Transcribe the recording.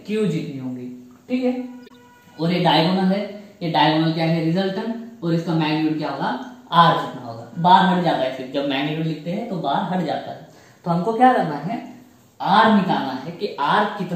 Q जितनी होगी ठीक है और ये डायगोनल है ये डायगोनल क्या है रिजल्टन और इसका मैग्नीट्यूड क्या होगा आर जितना होगा बार हट जाता है फिर जब मैग्नीट्यूड लिखते हैं तो बार हट जाता है तो हमको क्या करना है आर निकालना है कि आर कितना